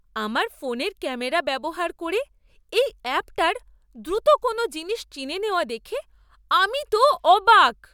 আমার ফোনের ক্যামেরা ব্যবহার করে এই অ্যাপটার দ্রুত কোনও জিনিস চিনে নেওয়া দেখে আমি তো অবাক!